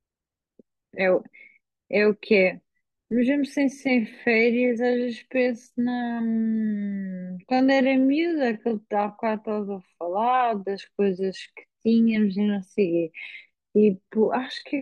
é, o- é o que é. Mesmo sem, sem férias, às vezes penso na. hum, Quando era miúda, aquilo que há bocado estavas a falar, das coisas que tínhamos e não sei o quê. Tipo, acho que